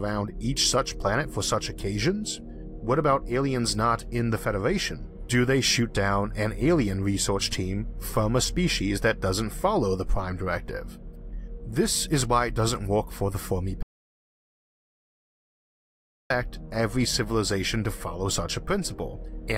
around each such planet for such occasions? What about aliens not in the Federation? Do they shoot down an alien research team from a species that doesn't follow the Prime Directive? This is why it doesn't work for the Fermi expect every civilization to follow such a principle,